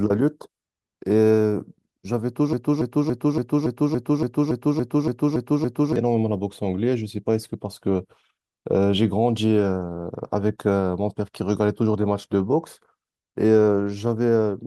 de la lutte. Et euh, j'avais toujours, énormément la boxe anglaise. Je sais pas, est-ce que parce que euh, j'ai grandi euh, avec euh, mon père qui regardait toujours des matchs de boxe. Et euh, j'avais, euh,